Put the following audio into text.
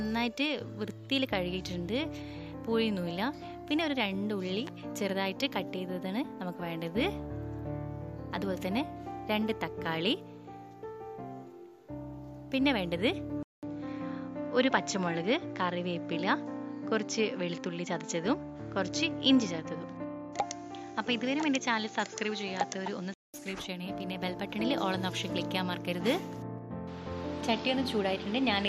നന്നായിട്ട് വൃത്തിയിൽ കഴുകിയിട്ടുണ്ട് പൂഴിയൊന്നുമില്ല പിന്നെ ഒരു രണ്ട് ഉള്ളി ചെറുതായിട്ട് കട്ട് ചെയ്തതാണ് നമുക്ക് വേണ്ടത് അതുപോലെ തന്നെ രണ്ട് തക്കാളി പിന്നെ വേണ്ടത് ഒരു പച്ചമുളക് കറിവേപ്പില കുറച്ച് വെളുത്തുള്ളി ചതച്ചതും കുറച്ച് ഇഞ്ചി ചതച്ചതും അപ്പോൾ ഇതുവരെ എൻ്റെ ചാനൽ സബ്സ്ക്രൈബ് ചെയ്യാത്തവർ ഒന്ന് സബ്സ്ക്രൈബ് ചെയ്യണേ പിന്നെ ബെൽ ബട്ടണിൽ എന്ന ഓപ്ഷൻ ക്ലിക്ക് ചെയ്യാൻ മറക്കരുത് ചട്ടി ഒന്ന് ചൂടായിട്ടുണ്ട് ഞാൻ